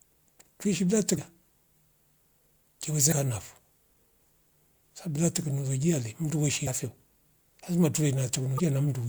Tuishi bila teknolojia che wezakanavo sabu bila teknolojia le mndu weshinda hatafe lazima tuiwe na teknolojia na mndu